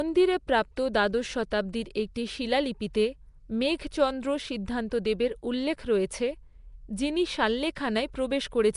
মন্দিরে প্রাপ্ত দ্বাদশ শতাব্দীর একটি শিলালিপিতে মেঘচন্দ্র সিদ্ধান্তদেবের উল্লেখ রয়েছে, যিনি সাল্লেখানায় প্রবেশ